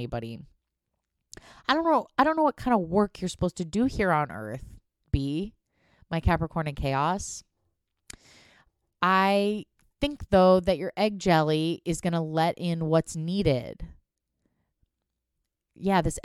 anybody. I don't know. I don't know what kind of work you're supposed to do here on earth. B, my Capricorn and chaos. I think though that your egg jelly is going to let in what's needed. Yeah, this